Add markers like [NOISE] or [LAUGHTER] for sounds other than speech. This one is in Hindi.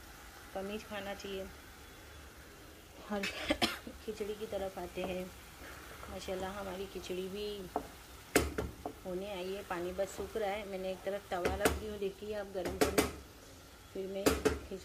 कमीज खाना चाहिए हर [COUGHS] खिचड़ी की तरफ आते हैं माशाल्लाह हमारी खिचड़ी भी होने आई है पानी बस सूख रहा है मैंने एक तरफ तवा रख दी हूँ देखिए आप गर्म करें फिर मैं खिचड़ी